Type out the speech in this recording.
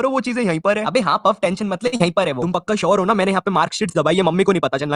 हो वो चीजें यहीं पर है अबे हाँ पफ टेंशन मतलब यहीं पर है वो तुम पक्का श्योर हो ना मैंने यहाँ पे मार्कशीट दबाई है मम्मी को नहीं पता चलना